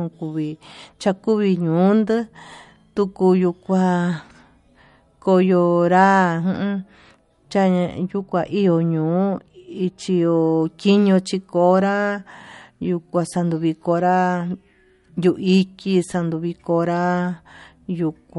kuvii chakuvi ñondo tuku yuu kua koyonrá uun chuka iho ño'o, ichio chiñio chi konrá yuu kuan xando vii konrá yuu iki xanduu vii konrá yuu